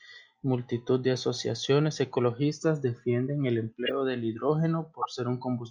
Multitud de asociaciones ecologistas defienden el empleo del hidrógeno por ser un